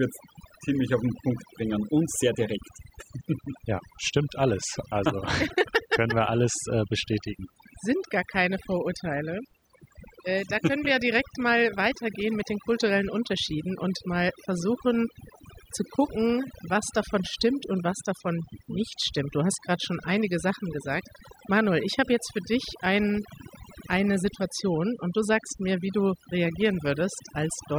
wird ziemlich auf den Punkt bringen und sehr direkt. ja, stimmt alles. Also können wir alles äh, bestätigen. Sind gar keine Vorurteile. Äh, da können wir direkt mal weitergehen mit den kulturellen Unterschieden und mal versuchen zu gucken, was davon stimmt und was davon mhm. nicht stimmt. Du hast gerade schon einige Sachen gesagt. Manuel, ich habe jetzt für dich ein, eine Situation und du sagst mir, wie du reagieren würdest als